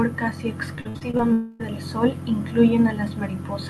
casi exclusivamente del sol incluyen a las mariposas.